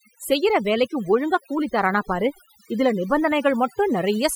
செய்யிற வேலைக்கு ஒழுங்கா கூலி தரானா பாரு, இதுல நிபந்தனைகள் மட்டும் நெறய